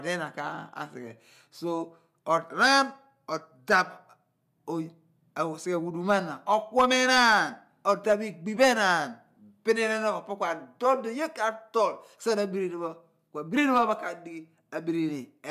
odi ina ka asighe so osighe aghudum mo ana okuom enaan odaph ighi pho enaan bininim opo ku adol di oye ka tol sien abirini pho ku abirini pho ka dighi abirini